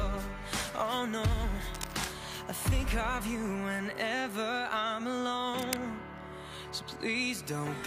oh no I think of you whenever I'm alone So please don't